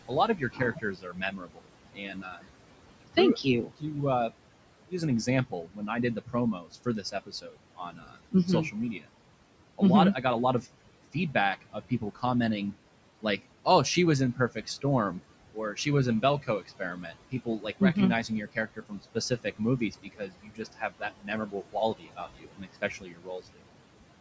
A lot of your uh-huh. characters are memorable. And, uh, thank you. To, uh, use an example when I did the promos for this episode on uh, mm-hmm. social media. A mm-hmm. lot, of, I got a lot of feedback of people commenting like, "Oh, she was in Perfect Storm." Or she was in Belko Experiment. People like mm-hmm. recognizing your character from specific movies because you just have that memorable quality about you, and especially your roles do.